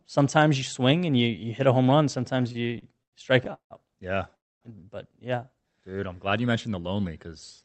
Sometimes you swing and you, you hit a home run. Sometimes you strike out. Yeah. But yeah. Dude, I'm glad you mentioned the lonely because